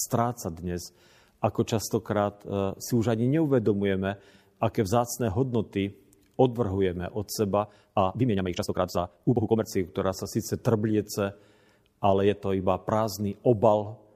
stráca dnes, ako častokrát eh, si už ani neuvedomujeme, aké vzácné hodnoty odvrhujeme od seba a vymieňame ich častokrát za úbohú komerciu, ktorá sa síce trbliece, ale je to iba prázdny obal